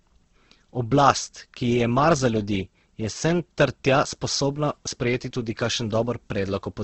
Oblast, ki ji je mar za ljudi, je sem ter tja sposobna sprejeti tudi kakšen dober predlog